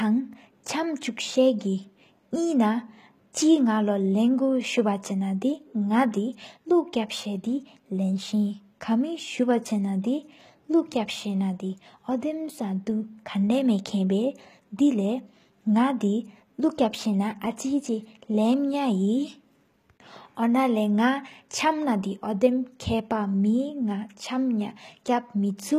ཆམ་ཆུག་ས་གི་ཉེན་ཆིག་ནག་ལོ་ལ་ང་། སུ་བ་ཆེ་ན་དི་ནག་དི་ལུ་བཀར་ས་དི་ལེན་སེ། ཀ་མི་སུ་བ་ཆེ་ན་དི་ལུ་བཀར་ས་ན་དི། ཨོ་དེམ་སང་དུག་ཀན་ད་མེཁན་བསྟེན་བཤད། དེ་ལེ་ནག་དེ་ལུགས་བཀར་ས་ན་ཨ་བེ་ཆི་ལམ་ཡ་ཧེ། ཨོ་ན་ལེ་ནག་ཆམ་ན་དེ་ཨོ་དེམ་ཁ་བ་མེ། ནག་ཆམ་མ་ཆམ་མེ་ཆུ་ཨོ་དེ་ཕ་ཏེ་གི།